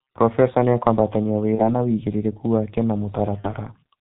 Profesa nĩegũtabania wĩra na wĩigĩrĩrĩki wake na mũtaratara